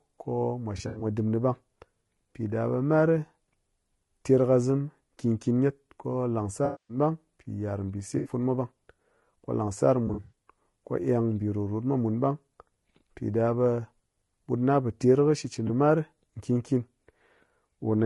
ko mwa shang mwa dim gyi ɓang pi ɗa ɓe mar ri ter kɨzim nkin nkin gyet ko-o langsar mɓang pi yit'ar mbise funu mwa ɓang ko langsar mun ko eng mbi rit rot mwa mun ɓang, piɗaɓe but na po ter kɨ shikchɨn kɨ mar nkin nkin oma